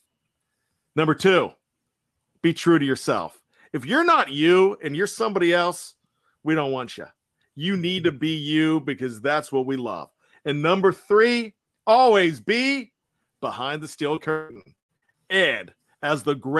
Number two, be true to yourself. If you're not you and you're somebody else, we don't want you. You need to be you because that's what we love. And number three, always be behind the steel curtain. And as the great